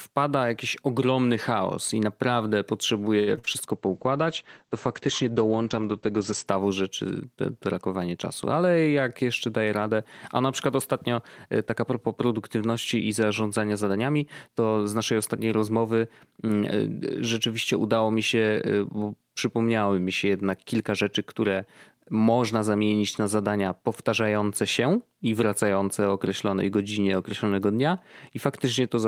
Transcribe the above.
wpada jakiś ogromny chaos i naprawdę potrzebuję wszystko poukładać, to faktycznie dołączam do tego zestawu rzeczy te, brakowanie czasu. Ale jak jeszcze daję radę, a na przykład ostatnio e, taka propos produktywności i zarządzania zadaniami, to z naszej ostatniej rozmowy mm, e, rzeczywiście udało mi się, e, bo przypomniały mi się jednak kilka rzeczy, które można zamienić na zadania powtarzające się i wracające o określonej godzinie, określonego dnia, i faktycznie to